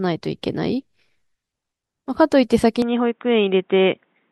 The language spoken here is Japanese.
ないといけない。まあ、かといって先に保育園入れて、